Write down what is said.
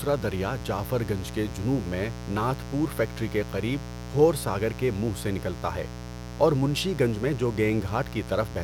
دریا جعفر گنج کے جنوب میں ناتھ پور فیکٹری کے قریب ہورساگر کے منہ سے نکلتا ہے اور منشی گنج میں جوگینگھاٹ کی طرف